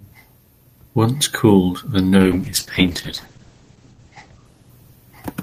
Once cooled, the gnome is painted.